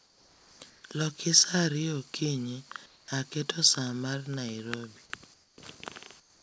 loki saa ariyo okinyi, aketo saa mar nairobi